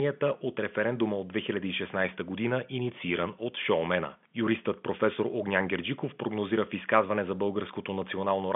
решенията от референдума от 2016 година, иницииран от Шоумена. Юристът професор Огнян Герджиков прогнозира в изказване за Българското национално